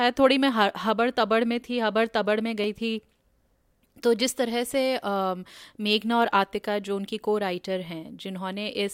शायद थोड़ी मैं हबड़ तबड़ में थी हबड़ तबड़ में गई थी तो जिस तरह से मेघना और आतिका जो उनकी को राइटर हैं जिन्होंने इस